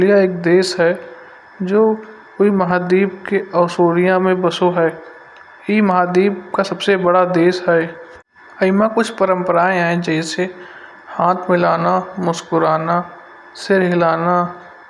एक देश है। जो कोई महाद्वीप के ऐश्वर्य में बसो हय। ए महाद्वीप का सबसे बड़ो देश है। एमा कुछ परंपराएं हैं। जैसे हाथ मिलाना, मुस्कुराना सर हिलाना